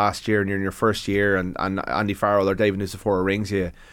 last year and you're in your first year and, and Andy Farrell or David Nucifora rings you,